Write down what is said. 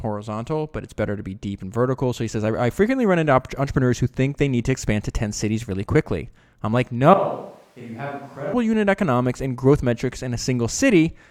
horizontal, but it's better to be deep and vertical. So he says, I, I frequently run into op- entrepreneurs who think they need to expand to 10 cities really quickly. I'm like, no. If you have incredible unit economics and growth metrics in a single city